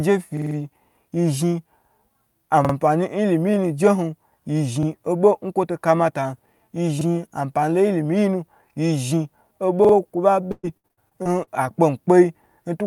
aje fi, yi zhin apma ilimi yi nu nje hun yi zhin abo ba to kamatan yi zhi anpani ilimi nje hun yi zhin abo ba bei be nna akpe mikpeyi ntukwo